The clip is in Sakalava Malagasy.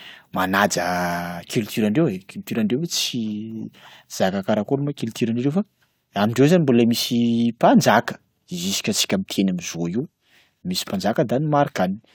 manaja culturandreo e, culturandreo tsy zaka zaka karakôry moa culturan'ireo fa amindreo zany mbola misy mpanjaka jusk'antsika miteny am'zao io, misy mpanjaka Danemarka any,